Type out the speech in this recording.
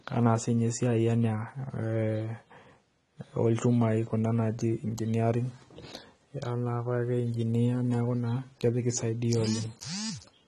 ena siininye esiai olchumai kuna naji engineering ira naa apake engineer neeku naa keisaidia oleng.